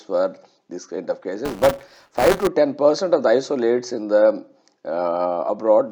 for this kind of cases. But 5 to 10 percent of the isolates in the uh, abroad